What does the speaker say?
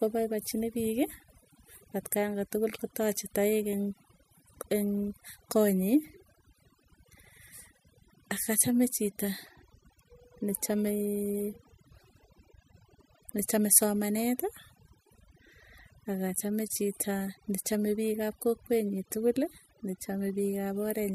kopaipachinpiki, atkang kotugul kotache taek eng konyii, akachame chito nechame nechame somaneti. Akachame chito nechame piikap kokwenyi tukuli, nechame piik ap orenyi